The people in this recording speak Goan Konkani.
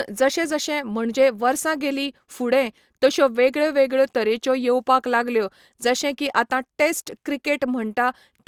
जशें जशें म्हणजे वर्सां गेली फुडें तश्यो वेगळ्यो वेगळ्यो तरेच्यो येवपाक लागल्यो जशें की आतां टेस्ट क्रिकेट म्हणटा